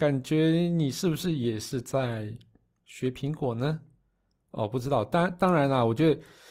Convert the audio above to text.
感觉你是不是也是在学苹果呢？哦，不知道，当当然啦，我觉得。